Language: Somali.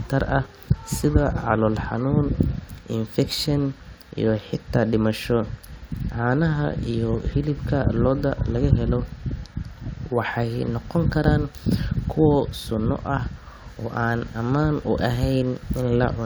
khatar ah sida calool xanuun, infekshan iyo xitaa dhimasho. Caanaha iyo hilibka lo’daas laga helo waxay noqon karaan kuwo sun ah oo aan ammaan u ahayn in la